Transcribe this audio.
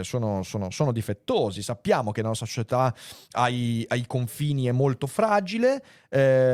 sono, sono, sono difettosi. Sappiamo che la nostra società ai, ai confini è molto fragile. Ehm,